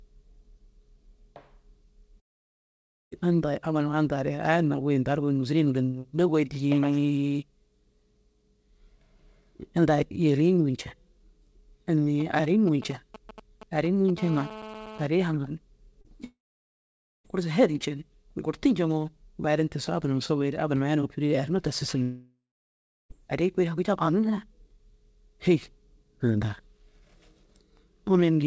inda ye abama ye inda ari ai aya numa goyi indaa ru goyi mosuliye ginna goyi dii inda arii mûñen ini arii mûñen jii. Arii mûñinŋa ari haŋiŋ gûrsa šeri njen gurti ñeŋoo badin tigisoo aba num sowere aba numa ye aya numa ye fûrire arima daa sûsuniŋi ari kôi cuu faninŋe hêi inda unnu ini